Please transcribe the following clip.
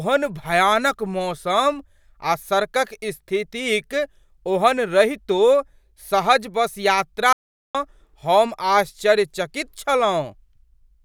ओहन भयानक मौसम आ सड़कक स्थिति क ओहन रहितो सहज बस यात्रा हम आश्चर्यचकित छलहुँ ।